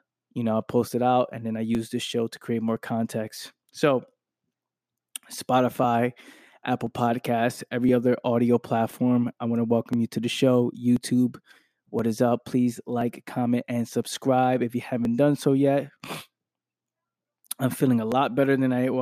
you know i post it out and then i use this show to create more context so spotify apple podcasts every other audio platform i want to welcome you to the show youtube what is up please like comment and subscribe if you haven't done so yet i'm feeling a lot better than i